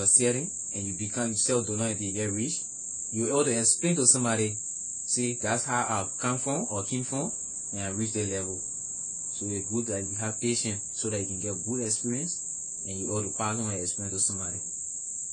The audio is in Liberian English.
were selling and you become you sell doughnut until you get rich you able to explain to somebody say that’s how I come from or came from and I reach ley level. So a good that you have patient so that you can get good experience and you able to pass on la experience to somebody.